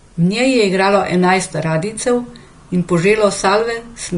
V njej je igralo enajst radijcev in poželo salve